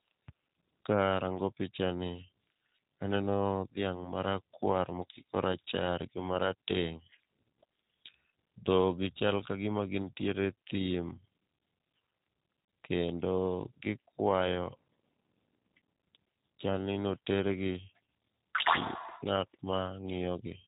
karango pichani, aneno dhiang' marakwar mokiko rachar gi marateng'. Dhogi chal ka gima gintiere e thim kendo gikwayo. Chalni notergi gi ng'at mang'iyogi